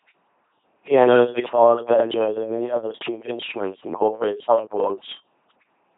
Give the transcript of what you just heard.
Pianos, guitars, banjos, and many other stringed instruments incorporate soundboards.